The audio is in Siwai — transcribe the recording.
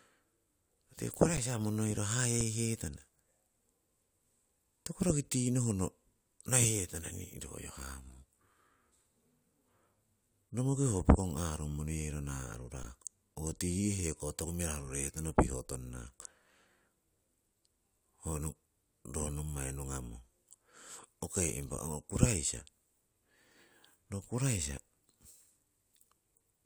tii kuraisa monoiro hayeihetana, toku roki tinohno nohihetana nii royo hamung. Romoki ho pokong aarung monoiro na'rurako oo tii yii toku mirahurorohetono piho tonnako, ho ro nommai nungamong. Okei impa hoko kuraisa, ro kuraisa